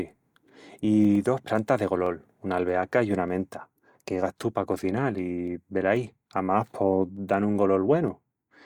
i dos prantas de golol, una albeaca i una menta,, que gastu pa cozinal i, velaí, amás pos dan un golol güenu.